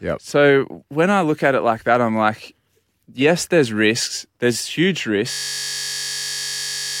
Yep. So when I look at it like that, I'm like, yes, there's risks, there's huge risks,